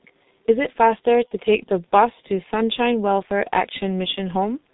IS IT faster to Take The Bus to Sunshine Welfare Action Mission Home